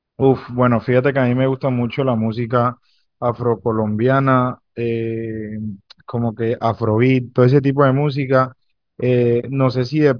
Uf, bueno, fíjate que a mí me gusta mucho la música afrocolombiana, eh, como que afrobeat, todo ese tipo de música. Eh, no sé si de